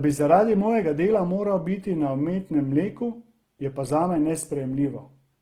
bi zaradi mojega dela moral biti na umetnem mleku, je pa zame nesprejemljivo.